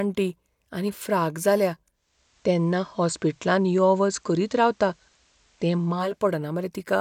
जाणटी आनी फ्राक जाल्या तेन्ना हॉस्पिटलांत यो वच करीत रावता तें माल पडना मरे तिका?